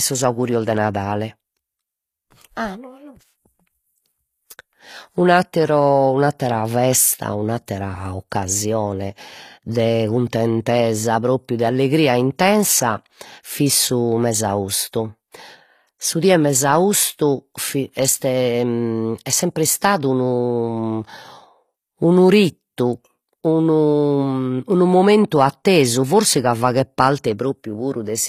sos augurios de Nadale a un'attero, un'attera festa o un'attera occasione de cuntentesa propriu de allegria intensa fit su Mesaustu, su die 'e Mesaustu fit est est sempr'istadu unu unu ritu, unu unu momentu attesu, forsi ca faghet parte propriu puru de